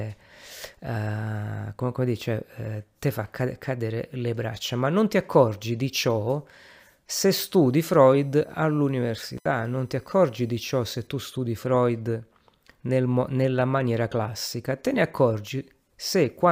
eh, come, come, dice, eh, te fa cadere le braccia, ma non ti accorgi di ciò se studi Freud all'università, non ti accorgi di ciò se tu studi Freud nel nella maniera classica, te ne accorgi se